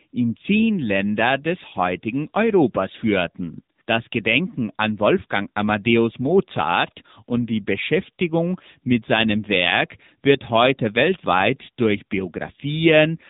in zehn Länder des heutigen Europas führten das Gedenken an Wolfgang Amadeus Mozart und die Beschäftigung mit seinem Werk wird heute weltweit durch Biografien,